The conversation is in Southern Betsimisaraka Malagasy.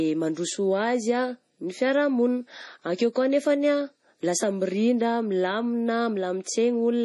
mandroso hoazy ah ny fiarahamonina, akeo koa nefany ah lasa mirindra, milamina, milam-tsaigna ny olona